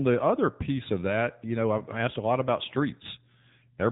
the other piece of that, you know, I asked a lot about streets. Everybody